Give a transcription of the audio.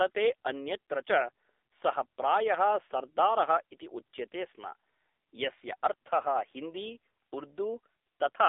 अन्यत्र च सः प्रायः सर्दारः इति उच्यते स्म, यस्य अर्थः हिन्दी, उर्दू, तथा